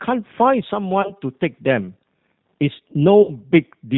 can't find someone to take them it's no big